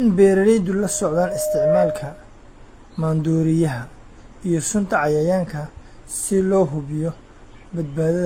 in beeralaydu la socdaan isticmaalka maandooriyaha iyo sunta cayayaanka si loo hubiyo badbaadada